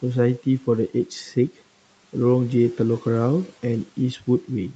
Society For The Aged Sick Lorong J Telok Kurau and Eastwood Way